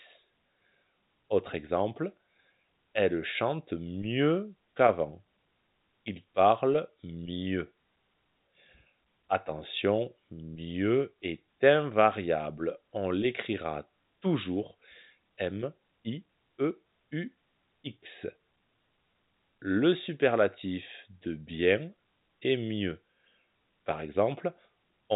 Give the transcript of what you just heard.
Autre exemple, elle chante mieux qu'avant. Il parle mieux. Attention, mieux est invariable. On l'écrira toujours M-I-E-U X. Le superlatif de bien est mieux. Par exemple,